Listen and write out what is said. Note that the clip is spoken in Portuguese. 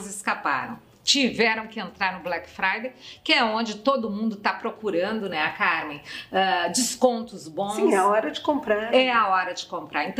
escaparam tiveram que entrar no Black Friday, que é onde todo mundo está procurando, né, a Carmen? Uh, descontos bons. Sim, é a hora de comprar. É a hora de comprar. Então,